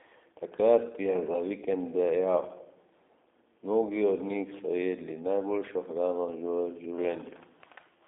Takrat je za Vikend dejal: 'Mnogi od njih so jedli najboljšo hrano v življenju.